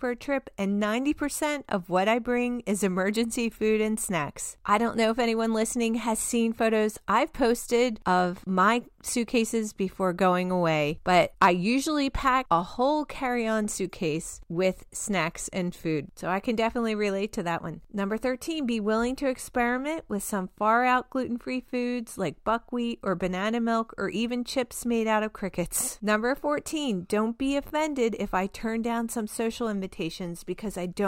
for a trip, and 90% of what I bring is emergency food and snacks. I don't know if anyone listening has seen photos I've posted of my suitcases before going away, but I usually pack a whole carry on suitcase with snacks and food. So I can definitely relate to that one. Number 13, be willing to experiment with some far out gluten free foods like buckwheat or banana milk or even chips made out of crickets. Number 14, don't be offended if I turn down some social invitations because I don't